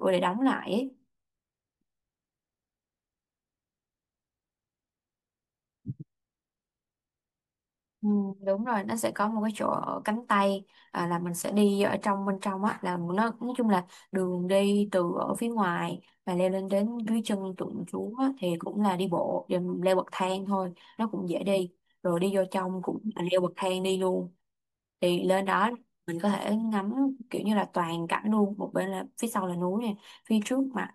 để đóng lại ấy. Ừ, đúng rồi nó sẽ có một cái chỗ ở cánh tay à, là mình sẽ đi ở trong bên trong á là nó nói chung là đường đi từ ở phía ngoài và leo lên đến dưới chân tượng Chúa á, thì cũng là đi bộ rồi mình leo bậc thang thôi nó cũng dễ đi rồi đi vô trong cũng là leo bậc thang đi luôn thì lên đó mình có thể ngắm kiểu như là toàn cảnh luôn một bên là phía sau là núi nè phía trước mặt